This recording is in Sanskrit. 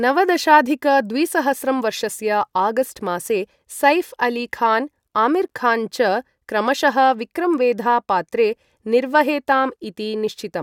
नवदशाधिक द्विसहस्रं वर्षस्य आगस्ट् मासे सैफ् अली खान् आमिर् खान् च क्रमशः विक्रं वेधा पात्रे निर्वहेताम् इति निश्चितम्।